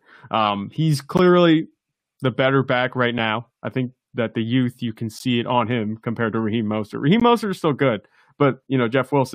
Um, he's clearly the better back right now. I think that the youth you can see it on him compared to Raheem Mostert. Raheem Mostert is still good, but you know Jeff Wilson,